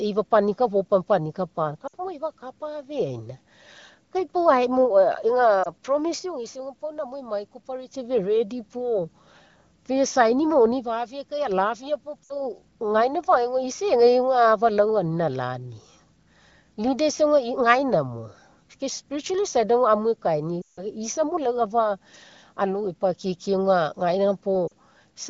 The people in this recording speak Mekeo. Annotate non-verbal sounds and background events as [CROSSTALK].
eifa panika fopagalaisa, panika apagalaisa. Kapa maoai eifa akapa afeaina kai pau ega promise eogeisa aga pau namo emai [UNINTELLIGIBLE] e'ready puo fe saini moni fafia kai alafia puo pau gaina fagagai isa egai aga lau anina alani. Leaders aga gaina mo, ke spiritually side aga amu ekainiau isa mo lau afa alou epakiekie aga gaina puo isa